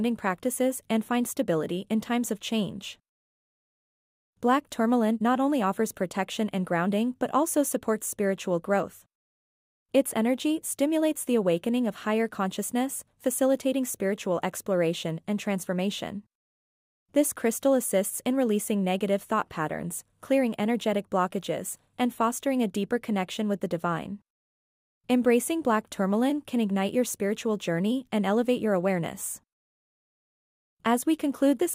practices and find stability in times of change. Black tourmaline not only offers protection and grounding but also supports spiritual growth. Its energy stimulates the awakening of higher consciousness, facilitating spiritual exploration and transformation. This crystal assists in releasing negative thought patterns, clearing energetic blockages, and fostering a deeper connection with the divine. Embracing black tourmaline can ignite your spiritual journey and elevate your awareness. As we conclude this